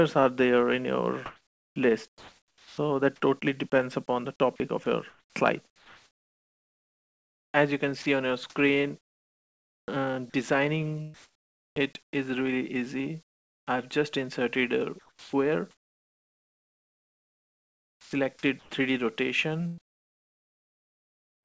are there in your list so that totally depends upon the topic of your slide. As you can see on your screen, uh, designing it is really easy. I've just inserted a square, selected 3D rotation.